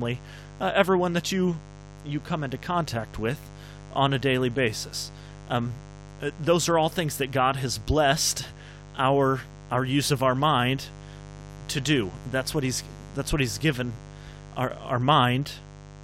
uh, everyone that you you come into contact with on a daily basis. Um, uh, those are all things that God has blessed our our use of our mind to do. That's what he's that's what he's given our our mind